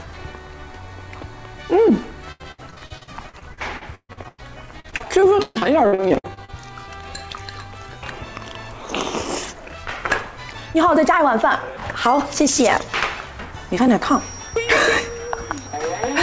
嗯，QQ 弹弹一点儿不腻。你好，再加一碗饭。好，谢谢。米饭有点烫，